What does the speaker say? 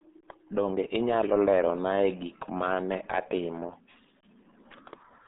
Donge inyalo leronae gik ma ne atimo?